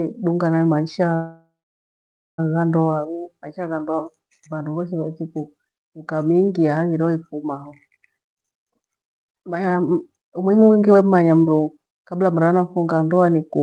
wedunga nawe maisha gha ndoa. Hang'u maisha gha ndoa vando voshe vaichi ukamiinga haghire ifuma ho. Umuhimu ungi wemmanya mru kabra kabra mranafunga ndoa ni ku